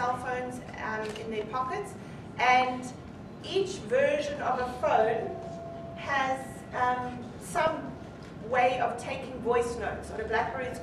cell phones um, in their pockets, and each version of a phone has um, some way of taking voice notes. On a BlackBerry it's